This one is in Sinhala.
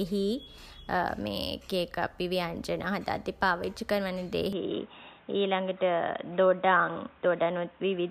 දෙහි මේ එක එක අපි ව්‍යංජන හදද්දී පාවිච්චි කරනවා නේ දෙහි. ඊළඟට දොඩම්. දොඩනුත් විචිධ